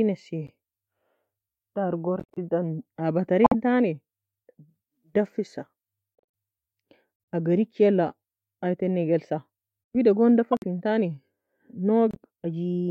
ginrinasie, targurti dan aa beterintani daffisa, ager ichieala aytenig elsa, wida gon daffafintani noge ajeeba,